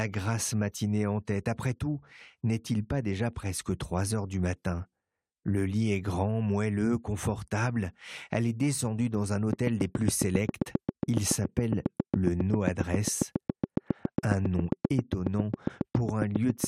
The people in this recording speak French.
grasse matinée en tête. Après tout, n'est-il pas déjà presque trois heures du matin? Le lit est grand, moelleux, confortable. Elle est descendue dans un hôtel des plus sélects. Il s'appelle le No Adresse. Un nom étonnant pour un lieu de